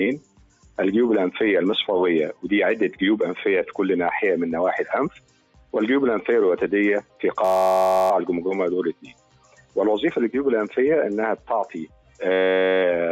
اثنين الجيوب الأنفية المصفوية ودي عدة جيوب أنفية في كل ناحية من نواحي الأنف والجيوب الأنفية الوتدية في قاع الجمجمة دول اثنين والوظيفة للجيوب الأنفية إنها بتعطي آه،